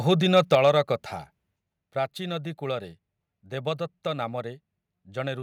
ବହୁଦିନ ତଳର କଥା, ପ୍ରାଚୀ ନଦୀ କୂଳରେ, ଦେବଦତ୍ତ ନାମରେ, ଜଣେ